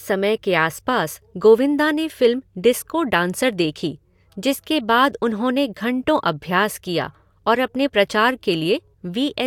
समय के आसपास गोविंदा ने फ़िल्म डिस्को डांसर देखी, जिसके बाद उन्होंने घंटों अभ्यास किया और अपने प्रचार के लिए वी